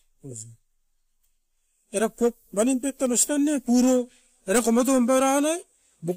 erap pep mani pep tan ostan ne kuro, era tomatoim barau nai